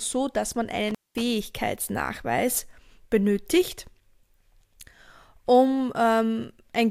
so, dass man einen Fähigkeitsnachweis benötigt, um ähm, ein